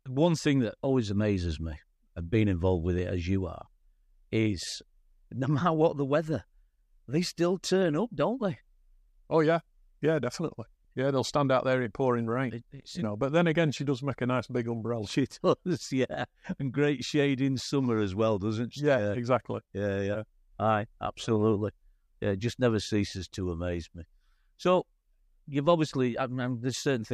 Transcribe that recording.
one thing that always amazes me, and uh, being involved with it as you are, is no matter what the weather, they still turn up, don't they? Oh yeah, yeah, definitely. Yeah, they'll stand out there in pouring rain. It, it, you know, but then again, she does make a nice big umbrella. She does, yeah, and great shade in summer as well, doesn't she? Yeah, exactly. Yeah, yeah, yeah. Aye, absolutely. Yeah, just never ceases to amaze me. So you've obviously, I mean, there's certain